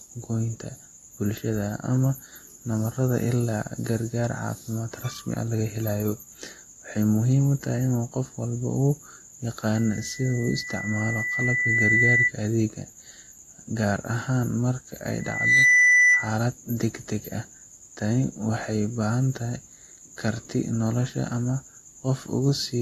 goynta bulshada, ama nabarada ilaa gargaar cafimaad laga helaayo, waxeey muhiim utahay inuu qof walbo uu yaqaano sida uu u isticmaali lahaay qalabka gargaarka adeega, gaar ahaan marka aay dacdo xaalad dagdag ah, tani waxeey ubahan tahay karti nolosha ama qof uu